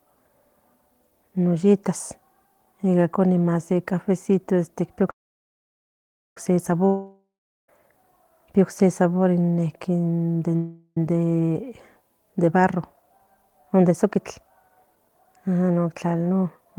in oyitas cafecito ocse sabor de barro non de soki